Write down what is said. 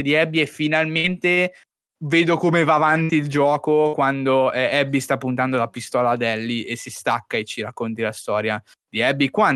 di Abby e finalmente vedo come va avanti il gioco quando eh, Abby sta puntando la pistola ad Ellie e si stacca e ci racconti la storia di Abby quando